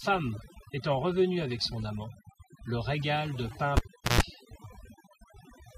femme, étant revenue avec son amant, le régale de pain